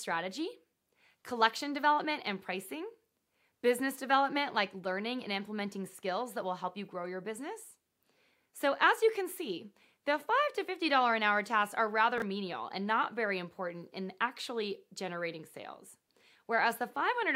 strategy, collection development and pricing, business development, like learning and implementing skills that will help you grow your business. So, as you can see, the $5 to $50 an hour tasks are rather menial and not very important in actually generating sales. Whereas the $500